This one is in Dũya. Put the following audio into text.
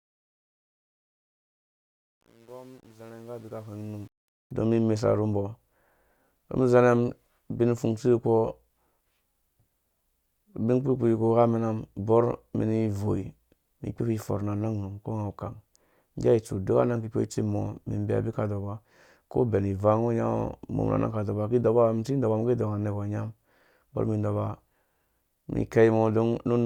use utsu umum igɔr timia, umum igɔm ighɛta nggu abika hwɛng umum domin mi imesa rumbɔ uzarhã mum ubin npfung, usi iwekpɔ ubin ukpurukpi iki igha amɛna mum ubɔ umɛm ivoi itiri ikpo ififɔrh ra anang unum nggea itsu uduk anan aki rakɛ ikiikpo itsim umõ ĩbee abika dɔpa uku ubɛn ivang ngui inyaɔ̃ umum nu anang aka ɔpa iki dɔpaa umum isu dɔpa ngge don anergwar anyamu ubɔrmum ĩɔpa ikosi umɔ̃ don mu